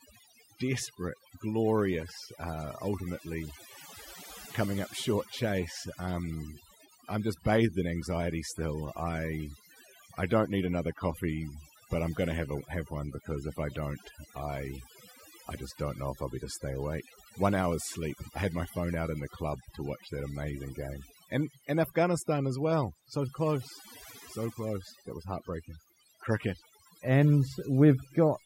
desperate, glorious, uh, ultimately coming up short chase. Um, I'm just bathed in anxiety still. I I don't need another coffee, but I'm going to have a, have one because if I don't, I I just don't know if I'll be to stay awake. One hour's sleep. I had my phone out in the club to watch that amazing game and and Afghanistan as well. So close, so close. That was heartbreaking. Cricket. And we've got